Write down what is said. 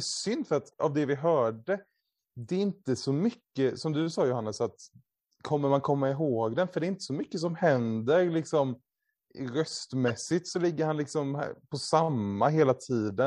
synd för att av det vi hörde, det är inte så mycket, som du sa Johannes, att kommer man komma ihåg den? För det är inte så mycket som händer liksom. Röstmässigt så ligger han liksom på samma hela tiden